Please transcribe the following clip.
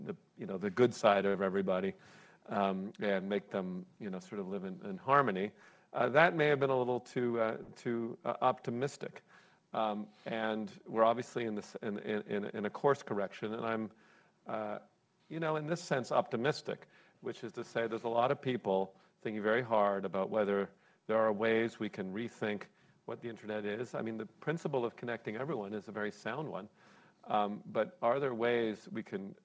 the you know, the good side of everybody, um, and make them, you know, sort of live in, in harmony. Uh, that may have been a little too uh, too uh, optimistic, um, and we're obviously in this in, in, in a course correction, and I'm, uh, you know, in this sense optimistic, which is to say, there's a lot of people thinking very hard about whether there are ways we can rethink what the internet is. I mean, the principle of connecting everyone is a very sound one. Um, but are there ways we can,